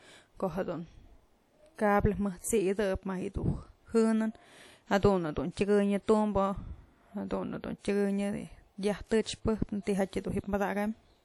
ko'o jedun cable jat'sidëp ma yëdun jën'nën jadun jedun tyëkënyë tumbë jadun jedun tyëkënyë yaj tëchpep'ë tyjatyë dun ji'ib padakambyë.